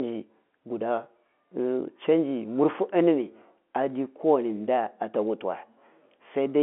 guda uh change murfe enini adi kowani nda a wutiwae sardae